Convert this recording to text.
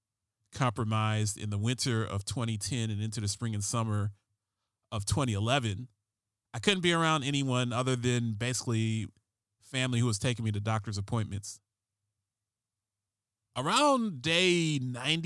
immunocompromised in the winter of 2010 and into the spring and summer of 2011. I couldn't be around anyone other than basically family who was taking me to doctor's appointments. Around day 90